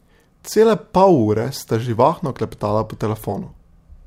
Cele pol ure sta živahno klepetala po telefonu.